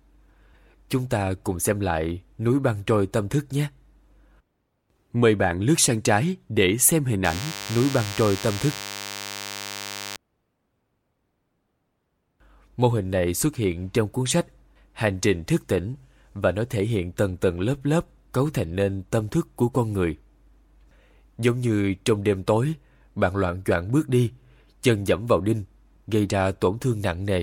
Chúng ta cùng xem lại núi băng trôi tâm thức nhé. Mời bạn lướt sang trái để xem hình ảnh núi băng trôi tâm thức. Mô hình này xuất hiện trong cuốn sách Hành trình thức tỉnh và nó thể hiện tầng tầng lớp lớp cấu thành nên tâm thức của con người. Giống như trong đêm tối, bạn loạn choạng bước đi, chân dẫm vào đinh, gây ra tổn thương nặng nề.